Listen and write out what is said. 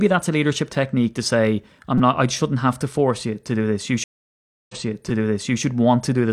that's a leadership technique to say I'm not I shouldn't have to force you to do this. You should want to do